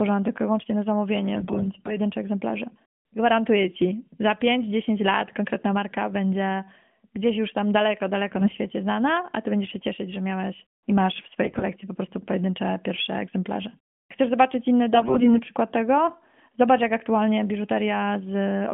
tworzona tylko i wyłącznie na zamówienie bądź pojedyncze egzemplarze. Gwarantuję ci, za 5-10 lat konkretna marka będzie gdzieś już tam daleko, daleko na świecie znana, a ty będziesz się cieszyć, że miałeś i masz w swojej kolekcji po prostu pojedyncze pierwsze egzemplarze. Chcesz zobaczyć inny dowód, inny przykład tego? Zobacz, jak aktualnie biżuteria z